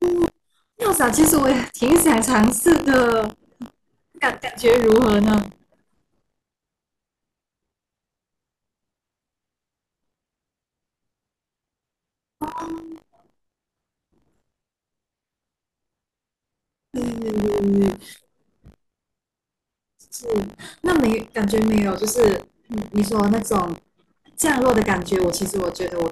要想，其实我也挺想尝试的，感感觉如何呢？对对对对是，那没感觉没有，就是嗯你说那种降落的感觉，我其实我觉得我